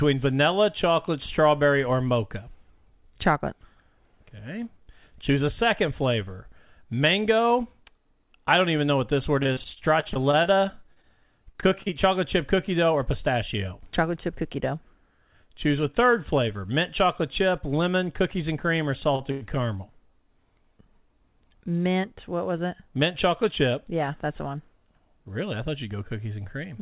vanilla, chocolate, strawberry, or mocha. Chocolate. Okay. Choose a second flavor mango. I don't even know what this word is. Stracciatella, cookie, chocolate chip cookie dough, or pistachio. Chocolate chip cookie dough. Choose a third flavor mint chocolate chip, lemon, cookies and cream, or salted caramel mint. What was it? Mint chocolate chip. Yeah, that's the one. Really? I thought you'd go cookies and cream.